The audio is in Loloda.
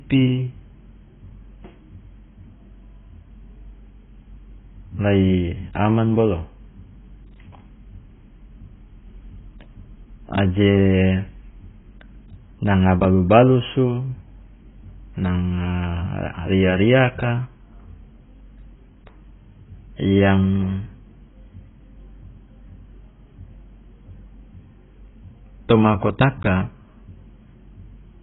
pipi la i aman bolo, aje nanga balu balusu, nanga ria- riaka yang toma kotaka